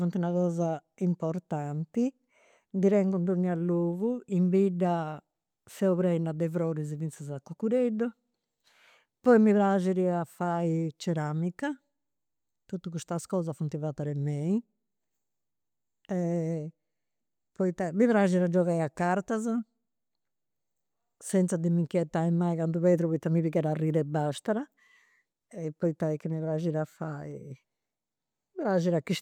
funt una cosa importanti, ndi tengu in donnia logu. In bidda seu prenas de froris finzas a cucureddu. Poi mi praxit a fai ceramica, totus custas cosas funt fatas de mei, poita, e mi praxit a giogai a cartas, senza de m'inchietai mai candu perdu poita mi pigat a arriri e bastat. Poi ita est chi mi praxit a fai, mi praxit a